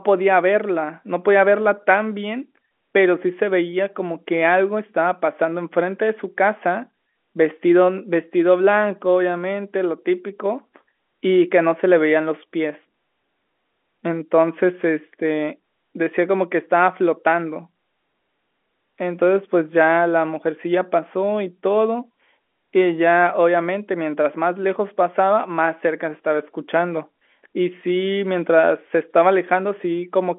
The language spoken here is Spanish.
podía verla, no podía verla tan bien, pero sí se veía como que algo estaba pasando enfrente de su casa, vestido, vestido blanco, obviamente, lo típico, y que no se le veían los pies. Entonces, este, decía como que estaba flotando. Entonces, pues ya la mujercilla pasó y todo. Y ya, obviamente, mientras más lejos pasaba, más cerca se estaba escuchando. Y sí, mientras se estaba alejando, sí, como